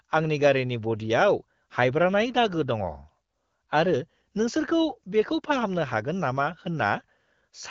आंनि गारिनि ब'डिआव हायब्रानाय दागो दङ, आरो नोंसोरखौ बेखौ फाहामनो हागोन नामा होन्ना